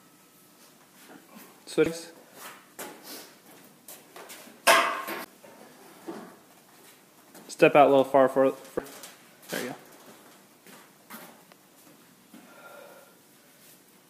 Switch legs. Step out a little far for, further. There you go.